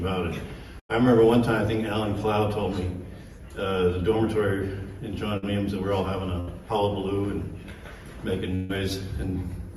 about it. I remember one time, I think Alan Clow told me, uh, the dormitory in John Williams that we're all having a hullabaloo and making noise and